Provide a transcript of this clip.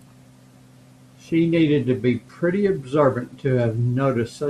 She needed to be pretty observant to have noticed such